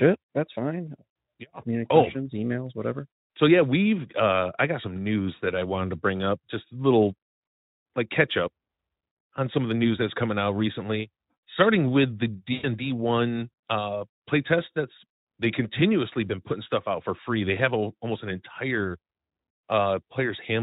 shit. That's fine. Yeah. Communications, oh. emails, whatever. So yeah, we've. uh I got some news that I wanted to bring up. Just a little, like catch up on some of the news that's coming out recently. Starting with the D and D one uh playtest. That's they continuously been putting stuff out for free. They have a, almost an entire uh player's